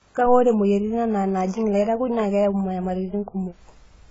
Kake ore moyiaritin anaa naajing' ilairakuj naa keyau nyamalaritin kumok.